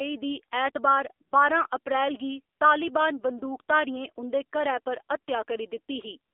दी ऐतबार, बारां अप्रैल गी तालिबान बंदूकधारियें उं'दे घरै पर हत्या करी दित्ती ही।